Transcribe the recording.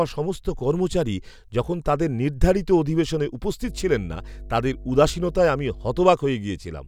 সমস্ত কর্মচারী যখন তাঁদের নির্ধারিত অধিবেশনে উপস্থিত ছিলেন না, তাঁদের উদাসীনতায় আমি হতবাক হয়ে গিয়েছিলাম।